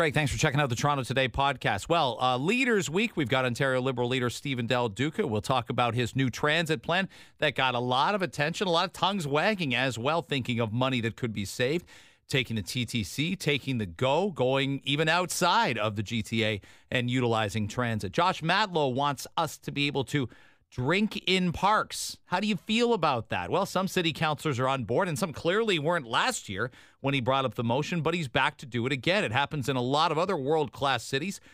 Greg. Thanks for checking out the Toronto Today podcast. Well, uh, Leaders Week, we've got Ontario Liberal leader Stephen Del Duca. We'll talk about his new transit plan that got a lot of attention, a lot of tongues wagging as well, thinking of money that could be saved, taking the TTC, taking the GO, going even outside of the GTA and utilizing transit. Josh Matlow wants us to be able to drink in parks. How do you feel about that? Well, some city councilors are on board, and some clearly weren't last year when he brought up the motion, but he's back to do it again. It happens in a lot of other world class cities.